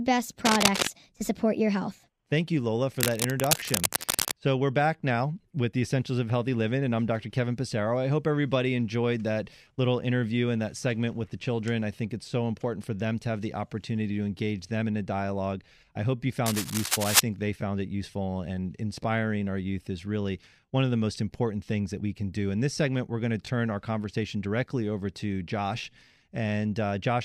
best products to support your health. Thank you, Lola, for that introduction. So we're back now with the Essentials of Healthy Living, and I'm Dr. Kevin Passero. I hope everybody enjoyed that little interview and that segment with the children. I think it's so important for them to have the opportunity to engage them in a dialogue. I hope you found it useful. I think they found it useful, and inspiring our youth is really one of the most important things that we can do. In this segment, we're going to turn our conversation directly over to Josh. And uh, Josh